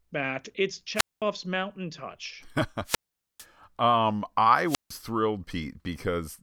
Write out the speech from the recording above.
Matt. It's Chekhov's Mountain Touch. Um, I thrilled, Pete, because